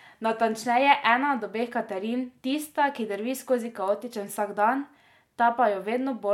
Natančneje, ena od obeh Katarin, tista, ki drvi skozi kaotičen vsakdan, ta pa jo vedno